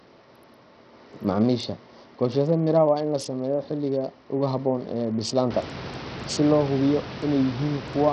macaamiisha. Goosashada miraha waa in la sameeyaa xilliga ugu habboon ee bislaanta, si loo hubiyo inay yihiin kuwo